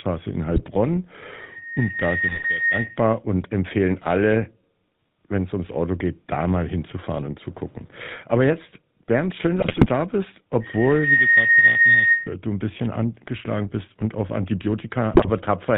in Heilbronn. Und da sind wir sehr dankbar und empfehlen alle, wenn es ums Auto geht, da mal hinzufahren und zu gucken. Aber jetzt, Bernd, schön, dass du da bist, obwohl, wie du gerade verraten hast, du ein bisschen angeschlagen bist und auf Antibiotika, aber tapfer